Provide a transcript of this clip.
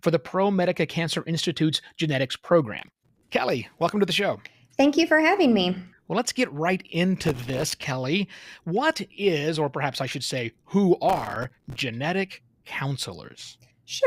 for the ProMedica Cancer Institute's genetics program. Kelly, welcome to the show. Thank you for having me. Well, let's get right into this, Kelly. What is, or perhaps I should say, who are genetic counselors?